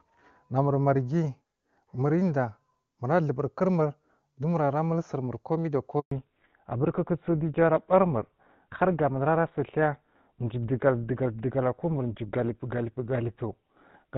na mur marghi murida mura duburi kurmurdu mur ramulsur mur komai da komai kukuso du uju ra barimur hagamur burarasi tiya jiyi dugal dugal jiyi galibu galibu